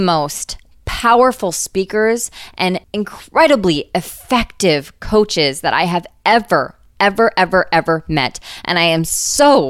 most powerful speakers and incredibly effective coaches that I have ever ever, ever, ever met. And I am so